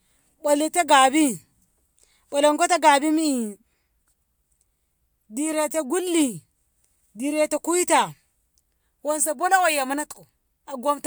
o'lite Gabi olankote Gabi mi direto gulli direto kuita wanse bolo wayye manatko agomto